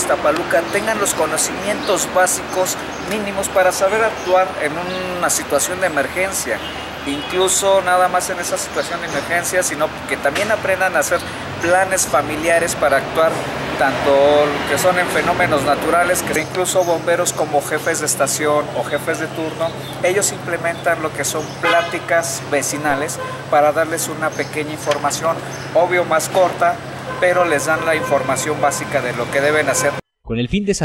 Ixtapaluca tengan los conocimientos básicos mínimos para saber actuar en una situación de emergencia incluso nada más en esa situación de emergencia, sino que también aprendan a hacer planes familiares para actuar tanto que son en fenómenos naturales, que incluso bomberos como jefes de estación o jefes de turno, ellos implementan lo que son pláticas vecinales para darles una pequeña información, obvio más corta, pero les dan la información básica de lo que deben hacer. Con el fin de